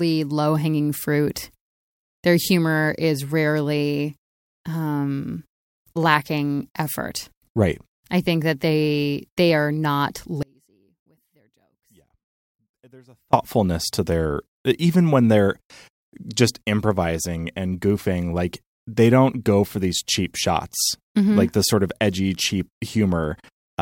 low hanging fruit. Their humor is rarely um, lacking effort. Right. I think that they they are not thoughtfulness to their even when they're just improvising and goofing like they don't go for these cheap shots, mm-hmm. like the sort of edgy, cheap humor